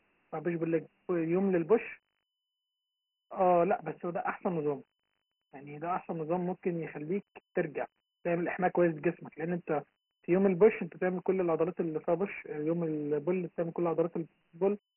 فبوش بول ليج يوم للبوش اه لا بس هو ده احسن نظام يعني ده احسن نظام ممكن يخليك ترجع تعمل احماء كويس لجسمك لان انت في يوم البوش انت تعمل كل العضلات اللي فيها بوش يوم البول بتعمل كل العضلات اللي في البول